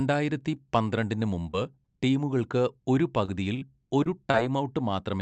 രണ്ടായിരത്തി പന്ത്രണ്ടിന് മുമ്പ്, ടീമുകൾക്ക് ഒരു പകുതിയിൽ ഒരു ടൈംഔട്ട് മാത്രമേ